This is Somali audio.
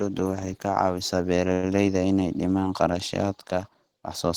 Dawladdu waxay ka caawisaa beeralayda inay dhimaan kharashaadka wax soo